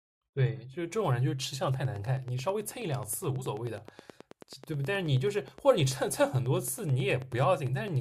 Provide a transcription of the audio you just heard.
对，就是这种人就是吃相太难看，你稍微蹭一两次无所谓的，对不对？但是你就是或者你蹭蹭很多次你也不要紧，但是你